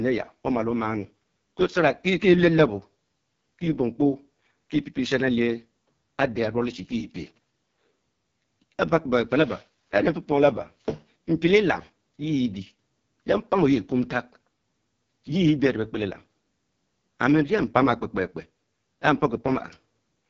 ayah on bie elelebor kiezie bomkpo kigi omalemannu so tist youie nyin ehh ader amele chi kie pien, labalepekpe Laba mpie. Glam yeeh ebre, beh mpan over Okumtak yeh ebie ane bekpelelan and wiener mpam aha kpekpekpe ahh pomki pom aha